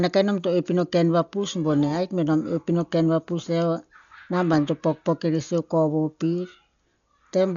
akah enom to epina o ken vapus boneh ahik benom epina o ken vapus e namban to pok pok ere sih o kovo pir. Tem